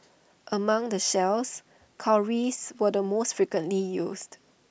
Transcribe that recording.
among the shells cowries were the most frequently used